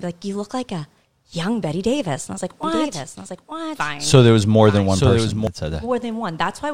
be like, "You look like a young Bette Davis," and I was like, "What?" Fine. So there was more than one person that said that. More than one. That's why it